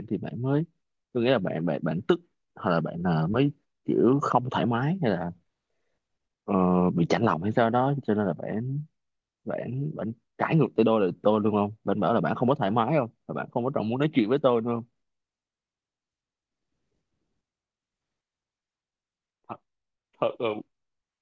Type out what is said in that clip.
thì bạn mới tôi nghĩ là bạn bạn bạn tức hoặc là bạn à, mới kiểu không thoải mái hay là ờ, bị chạnh lòng hay sao đó cho nên là bạn bạn bạn cãi ngược tới đôi lời tôi luôn không bạn bảo là bạn không có thoải mái không và bạn không có trọng muốn nói chuyện với tôi đúng không thật